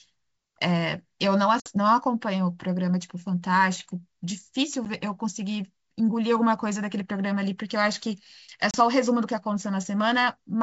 Eu não, ass- não acompanho o programa tipo Fantástico, difícil ver- eu conseguir engolir alguma coisa daquele programa ali, porque eu acho que é só o resumo do que aconteceu na semana, mais